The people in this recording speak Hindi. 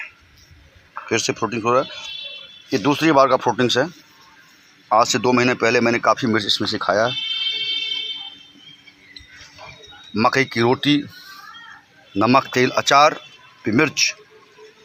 फिर से फ्रूटिंग्स हो रहा है ये दूसरी बार का प्रोटीन्स है आज से दो महीने पहले मैंने काफ़ी मिर्च इसमें से खाया मकई की रोटी नमक तेल अचार मिर्च